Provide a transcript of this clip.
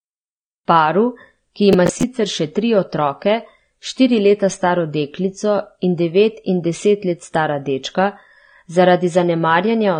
Paru, ki ima sicer še tri otroke, štiri leta staro deklico in devet in deset let stara dečka, zaradi zanemarjanja